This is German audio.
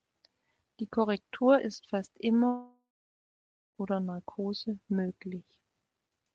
Die Korrektur ist fast immer oder Narkose möglich.